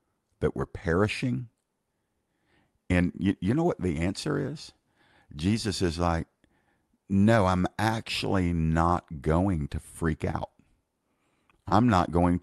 that we're perishing? And you, you know what the answer is? Jesus is like, No, I'm actually not going to freak out. I'm not going